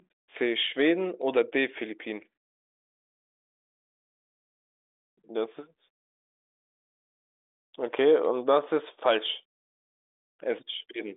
C. Schweden oder D. Philippinen? Das ist, okay, und das ist falsch. Es ist Schweden.